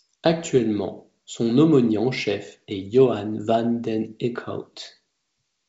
Actuellement, son aumônier en chef est Johan Van Den Eeckhout.